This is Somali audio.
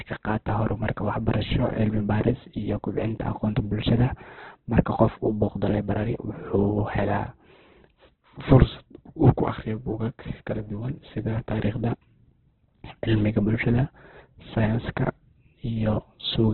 ka qaata horumarka waxbarasho, cilmi-baaris, iyo kobcinta aqoonta bulshada. Marka qof uu booqdo library, wuxuu helayaa fursad uu ku akhriyo buugaag kala duwan sida taariikhda, cilmiga bulshada, sayniska, iyo